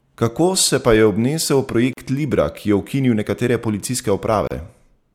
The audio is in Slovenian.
Kako se pa je obnesel projekt Libra, ki je ukinil nekatere policijske uprave?